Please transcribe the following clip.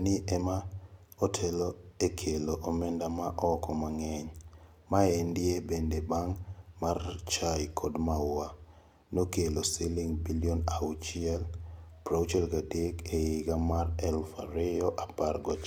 ni ema otelo e kelo omenda maa oko mangeny. Maendei bede bang' mar chai kod maua. Nokelo siling bilion achiel prauchiel gadek e higa mar eluf ario apar